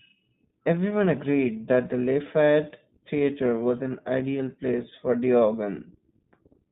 Everyone agreed that the Lafayette Theatre was an ideal place for the organ.